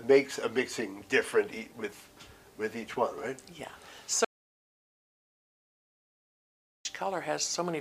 makes a mixing different e with with each one, right? Yeah. So each color has so many